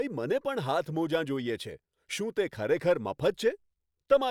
મને પણ હાથમોજાં જોઈએ છે. શું તે ખરેખર મફત છે? તમારો